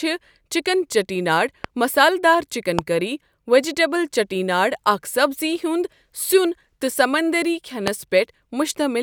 چھِ چکن چیٹیناڈ مسالہٕ دار چکن کری ویجیٹیبل چیٹیناڈ اکھ سبزی ہُنٛد سُین تہٕ سمندری کھٮ۪نَس پٮ۪ٹھ مشتمِل